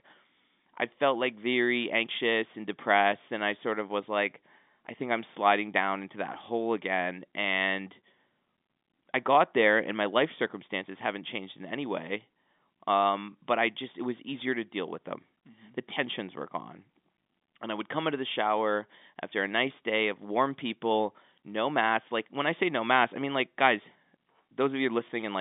I felt like very anxious and depressed. And I sort of was like, I think I'm sliding down into that hole again. And I got there, and my life circumstances haven't changed in any way. Um, but I just, it was easier to deal with them. Mm-hmm. The tensions were gone and I would come into the shower after a nice day of warm people, no mask. Like when I say no mask, I mean like guys, those of you listening in like